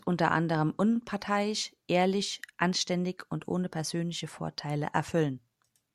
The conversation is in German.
unter anderem unparteiisch, ehrlich, anständig und ohne persönliche Vorteile erfüllen.